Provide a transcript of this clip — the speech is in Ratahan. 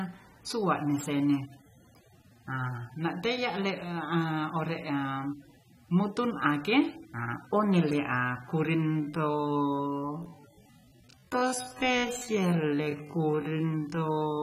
suane sene na teya le a ore mutun ake one le a kurinto to spesian le kurinto